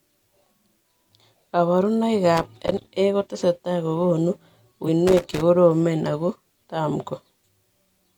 Kabarunaik ab NA kotesetai kogonu uinwek chekoromen ak ko tamko